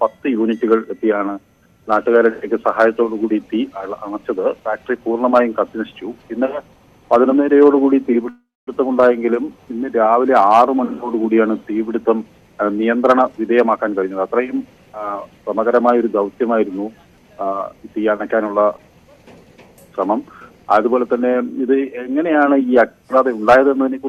പത്ത് യൂണിറ്റുകൾ എത്തിയാണ് നാട്ടുകാരുടെയൊക്കെ സഹായത്തോടു കൂടി തീ അണച്ചത് ഫാക്ടറി പൂർണ്ണമായും കത്തിനശിച്ചു ഇന്നലെ പതിനൊന്നരയോടുകൂടി തീപിടുത്തമുണ്ടായെങ്കിലും ഇന്ന് രാവിലെ ആറ് മണിയോടുകൂടിയാണ് തീപിടുത്തം നിയന്ത്രണ വിധേയമാക്കാൻ കഴിഞ്ഞത് അത്രയും ശ്രമകരമായ ഒരു ദൗത്യമായിരുന്നു തീ അണയ്ക്കാനുള്ള ശ്രമം അതുപോലെ തന്നെ ഇത് എങ്ങനെയാണ് ഈ അജ്ഞാത ഉണ്ടായതെന്നതിനെ